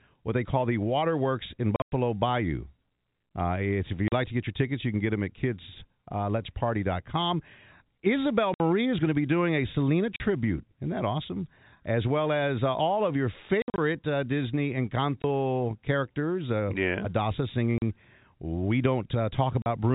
what they call the Waterworks in Buffalo Bayou. Uh, if you'd like to get your tickets, you can get them at kidsletsparty.com. Uh, Isabel Marie is going to be doing a Selena tribute. Isn't that awesome? As well as uh, all of your favorite uh, Disney Encanto characters. Uh, yeah. Adasa singing We Don't uh, Talk About